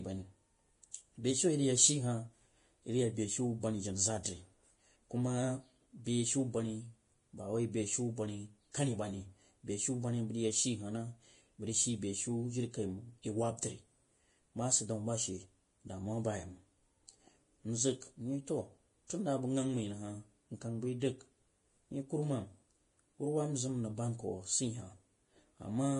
ba besh a yeh rig yah she hah yeh yah bushu bani jana jana zaa dri ku mah beshu bani ba wuh bani kani ba ni beh bania banf rig yah she hah na mang rig she beh shu jai a yeh rig wab dri ma sid dau ba she damo wabayeh mang nzang to, tun dah nbang gan bzai rig hah nrig ban kah sah hah, ama